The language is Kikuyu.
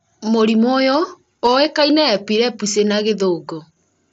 mũrimũ ũyũ ũĩkaine na Epilepsy na gĩthũngũ